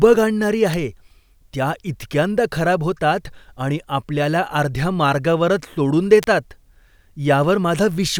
आणणारी आहे! त्या इतक्यांदा खराब होतात आणि आपल्याला अर्ध्या मार्गावरच सोडून देतात यावर माझा